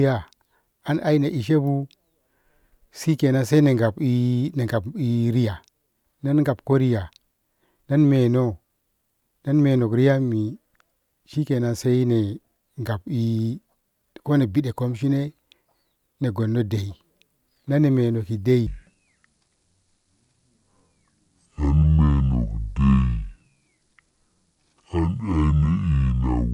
wuya an aina ishebu shikenan saina gabi nagabi riya nani gafko riya nani meno, nani meno ki riyak di shikenan saina gabbi ko na biɗe komshine na gonno de'i nani meno ki de'i nani meno ki de'i an yana inabu